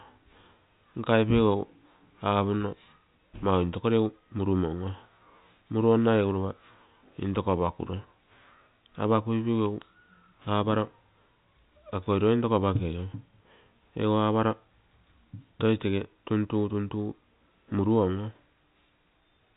Nkaipigu egu apuno mau intoko regu murumongo. Muruonnai egu ropa intoko apakuro, apakuigu agu aporo ako oiro intoko apakei? Egu aparo toi tege tuntugu muruongo.